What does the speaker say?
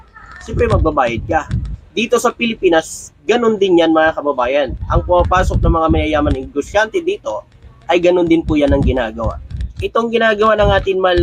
siyempre magbabayad ka. Dito sa Pilipinas, ganun din yan mga kababayan. Ang pumapasok ng mga mayayaman negosyante dito ay ganun din po yan ang ginagawa. Itong ginagawa ng ating mahal